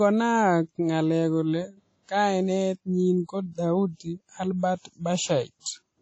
Yekingonaak ngalek kole kainet nyi ko daudi albert bashite.